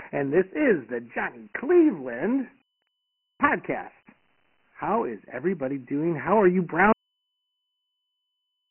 and this is the Johnny Cleveland podcast. How is everybody doing? How are you Browns